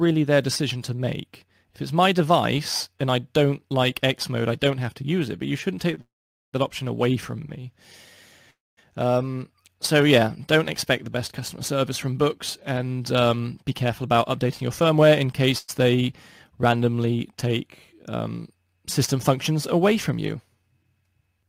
really their decision to make. If it's my device and I don't like X mode, I don't have to use it, but you shouldn't take that option away from me. Um, so yeah, don't expect the best customer service from Boox and um, be careful about updating your firmware in case they randomly take um, system functions away from you.